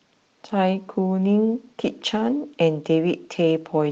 Zai Kuning Kit Chan and David Tay Poey